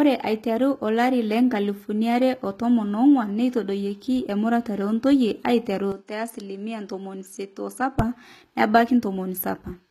ore aiteru alari loonkalifuni are otomon oong'wan netadoyie emuratare oontoyie aiteru te asilimia 87 nebaiki 70